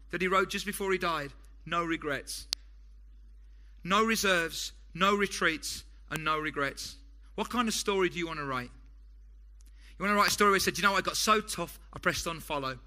that he wrote just before he died no regrets. No reserves, no retreats, and no regrets. What kind of story do you want to write? You want to write a story where you said, you know, I got so tough, I pressed on follow,